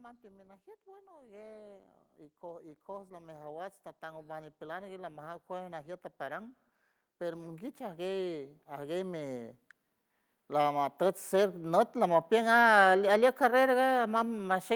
mam piminajiet bueno ajgue iko- ikojts lamejawats natan umbaj ñipelan gue lamajaw kuej najiet natarang per monguich ajgue ajguey mi lamatuch ser not lamapien aa alieck carrera gue mam nashien